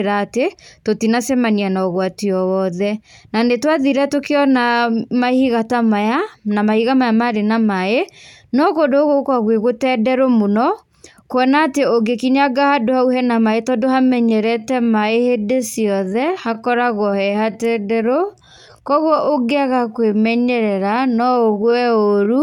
atĩ tutinacemania na ũgwati o wothe. Na nĩ twathire tíũkiona mahiga ta maya na mahiga maya marĩ na maĩ, no kũndũ gũkũ gũkoragũo gwĩ gũtenderũ mũno, kũona atĩ ũngĩkinyaga handũ hena maĩ tondũ hamenyerete maĩ hĩndĩ ciothe hakoragwo he hatenderũ. Kwoguo ũngĩaga kwĩmenyerera no ũgwe ũru